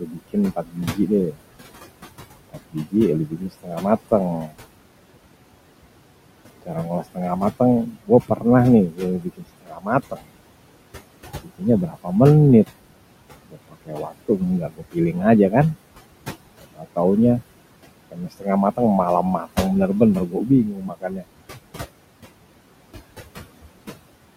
bikin empat biji deh, empat biji ya lo bikin setengah matang. Cara ngelola setengah matang, gue pernah nih gue bikin setengah matang ya, bikinnya berapa menit, gue pakai waktu, enggak gue piling aja kan, enggak taunya, pokoknya setengah matang malam matang bener-bener, gue bingung makannya.